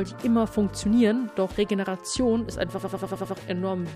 wollte ich immer funktionieren. Doch Regeneration ist einfach enorm